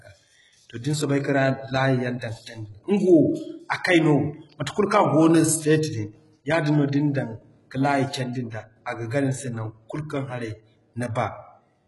g'a. To din soobay ka rala laya yaŋ dan ka candi, ngo wo a kay no mate kulu kaŋ a goono straight din, yaadin no din na dan ka laya candi nda aga gana ni se nan kulu kaŋ haray ni ba.